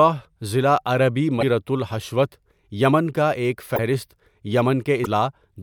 ضلع عربی مديرية الحشوة یمن کا ایک فہرست یمن کے اضلاع